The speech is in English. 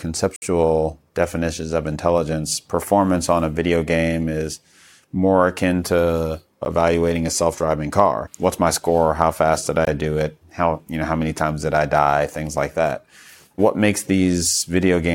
conceptual definitions of intelligence, performance on a video game is more akin to evaluating a self-driving car. What's my score? How fast did I do it? How you know how many times did I die? Things like that what makes these video game